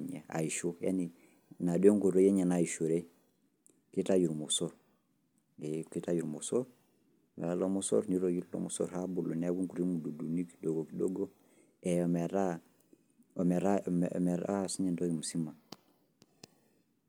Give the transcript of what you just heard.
enye, aisho. Yani ina duo enkoitoi enye naishore. Kitayu irmosor. Ee kitayu irmosor, ore lelo mosor, nitoki lelo mosor abulu, neeku nkuti mududuni kidogo kidogo ,ometaa sinye entoki musima.